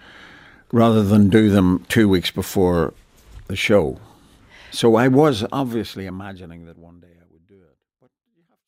rather than do them two weeks before the show. So I was obviously imagining that one day I would do it, but you have